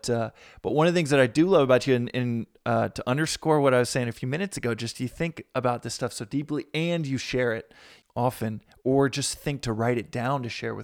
uh, but one of the things that I do love about you, and, and uh, to underscore what I was saying a few minutes ago, just you think about this stuff so deeply, and you share it often, or just think to write it down to share with